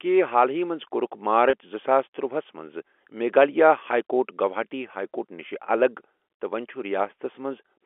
حالٕے منٛز کوٚرُکھ مارٕچ زٕساس تٔروَوہ ہَس منٛز Meghalaya high court Guwahati high court نِش الگ تہٕ وۄنۍ چھُ ریاستَس منٛز